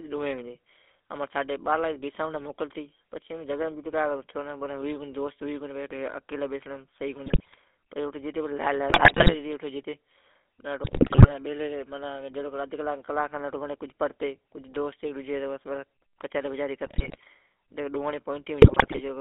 ڈووین بجی۔ پچھی امین جگائیم جتی کا کرون دوست ھتی کونی پچھی امین پاسیم لائبریری ھتی اویم جتی بولی۔ اٹھو جکو دوست ھتی اون بھیڑی کچھری کرتی ائی ڈووین اڈھایین بجی آتیجگائیم۔